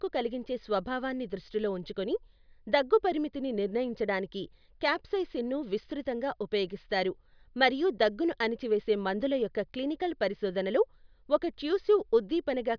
కలిగించే స్వభావాన్ని దృష్టిలో ఉంచుకుని, దగ్గు పరిమితిని నిర్ణయించడానికి క్యాప్సైసిన్ను విస్తృతంగా ఉపయోగిస్తారు, మరియు దగ్గును అణిచివేసే మందుల యొక్క క్లినికల్ పరిశోధనలో ఒక ట్యూసివ్ ఉద్దీపనగా